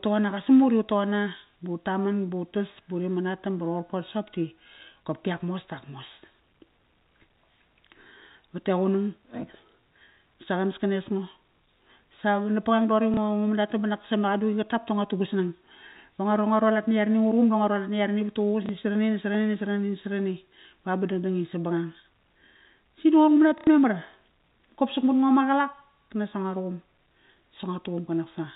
toqona, qa sam ut it ut toqona but taman, butas buri manatam ba roqorko soqop ti qopki ak mos tak mos. Vat e qunung sa qanaskanes ngo, sa napangang doqori i ngu, ngu manatam banak sa me qaduqi qa tap ta ngo tu gu sanang. Va ngo ru ngo rualat na yarani vatuququs na sa rani, na sa rani, na sa rani ba, ba dangdang i sabangang. Si di qoir ngu manatam memar. Qop suk mat ngo maqalak nasa ngo ruqum, sa ngua tuqum qanaksa